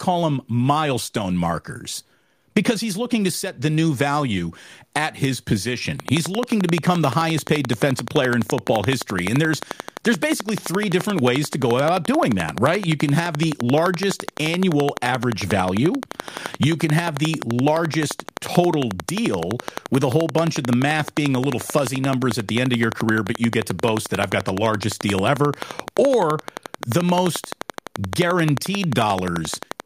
call them milestone markers, because he's looking to set the new value at his position. He's looking to become the highest paid defensive player in football history, and there's there's basically three different ways to go about doing that, right? You can have the largest annual average value, you can have the largest total deal with a whole bunch of the math being a little fuzzy numbers at the end of your career, but you get to boast that I've got the largest deal ever, or the most guaranteed dollars